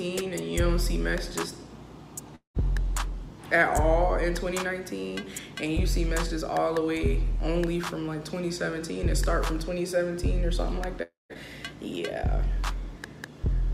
and you don't see messages at all in 2019 and you see messages all the way only from like 2017 and start from 2017 or something like yeah